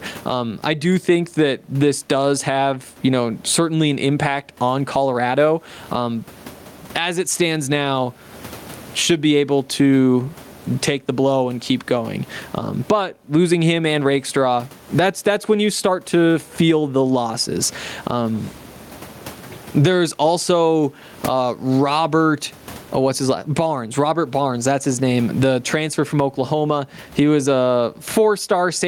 Um, I do think that this does have, you know, certainly an impact on Colorado. Um, as it stands now, should be able to take the blow and keep going. Um, but losing him and Rakestraw, that's that's when you start to feel the losses. Um, there's also uh, Robert. Oh, what's his last? Barnes. Robert Barnes. That's his name. The transfer from Oklahoma. He was a four-star